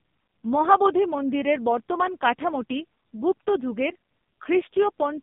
মহাবোধি মন্দিরের বর্তমান কাঠামোটি গুপ্ত যুগের, খ্রিষ্টীয় পঞ্চম